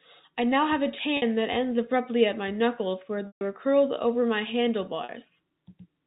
I now have a tan that ends abruptly at my knuckles where were curled over my handlebars.